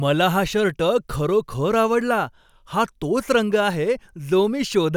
मला हा शर्ट खरोखर आवडला. हा तोच रंग आहे जो मी शोधत